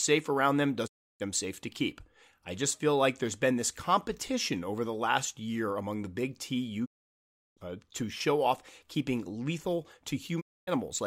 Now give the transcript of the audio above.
safe around them doesn't them safe to keep. I just feel like there's been this competition over the last year among the big T uh, to show off keeping lethal to human animals